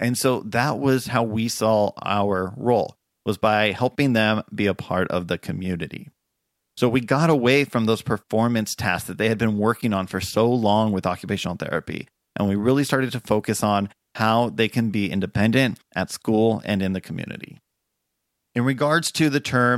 And so that was how we saw our role was by helping them be a part of the community. So we got away from those performance tasks that they had been working on for so long with occupational therapy and we really started to focus on how they can be independent at school and in the community. In regards to the term